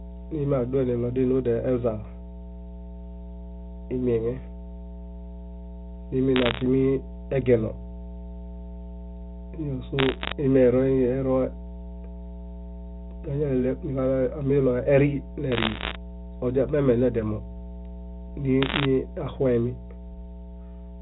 iimi adouenilo dénoezaa imieŋe źimina timi egeno ñásoo imeroemi amiɭoe orii nerii odiameme nediamo nimiaxuemi